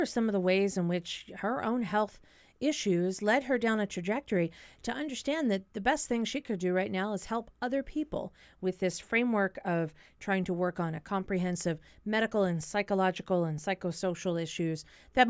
some of the ways in which her own health issues led her down a trajectory to understand that the best thing she could do right now is help other people with this framework of trying to work on a comprehensive medical and psychological and psychosocial issues that